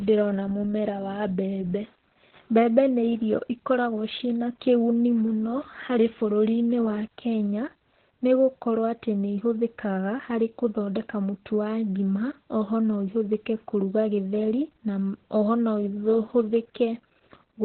ndĩrona mũmera wa mbembe, mbembe nĩ irio ikoragwo cina kĩgũni mũno harĩ bũrũri inĩ wa Kenya nĩ gũkorwo atĩ nĩ ihũthĩkaga harĩ gũthondeka mũtũ wa ngĩma oho no ihũthĩke kũrũga gĩtheri na oho no ĩhũthĩke